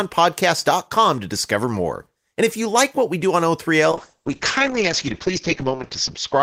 pantheonpodcast.com to discover more. And if you like what we do on O3L, we kindly ask you to please take a moment to subscribe,